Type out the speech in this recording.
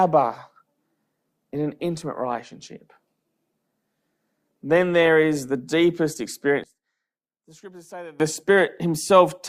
Abba in an intimate relationship. Then there is the deepest experience. The scriptures say that the Spirit Himself